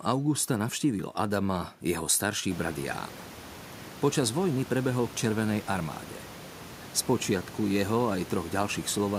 augusta navštívil Adama jeho starší brat Ján. Počas vojny prebehol k Červenej armáde. Spočiatku jeho aj troch ďalších Slovákov